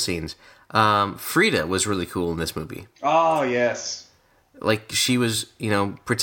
scenes. Um, Frigga was really cool in this movie. Oh yes, like she was, you know,